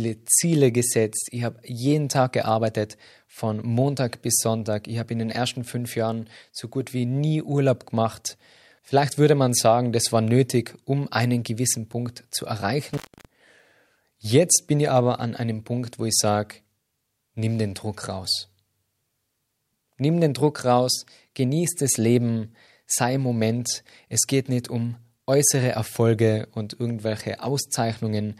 viele Ziele gesetzt. Ich habe jeden Tag gearbeitet, von Montag bis Sonntag. Ich habe in den ersten fünf Jahren so gut wie nie Urlaub gemacht. Vielleicht würde man sagen, das war nötig, um einen gewissen Punkt zu erreichen. Jetzt bin ich aber an einem Punkt, wo ich sage, nimm den Druck raus. Nimm den Druck raus, genieß das Leben, sei im Moment. Es geht nicht um äußere Erfolge und irgendwelche Auszeichnungen,